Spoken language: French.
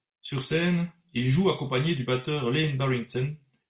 Sur scène, il joue accompagné du batteur Lane Barrington